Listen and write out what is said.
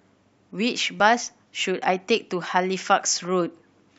which bus should I take to Halifax Road